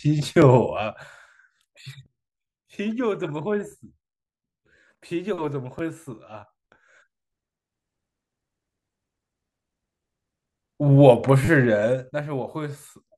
酒啊？啤酒怎么会死？啤酒怎么会死啊？我不是人，但是我会死。